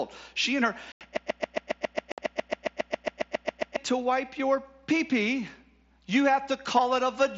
old, she and her. to wipe your pee pee, you have to call it a